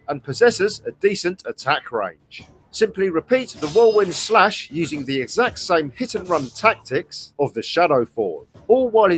and possesses a decent attack range. Simply repeat the Whirlwind Slash using the exact same hit and run tactics of the Shadow Fall, all while he's